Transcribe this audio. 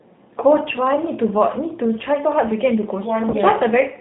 Kuo Chuan need to vote need to try so hard to get into Kuo~ Kuo Chuan is a very